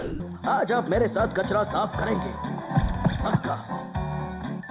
आज आप मेरे साथ कचरा साफ करेंगे पक्का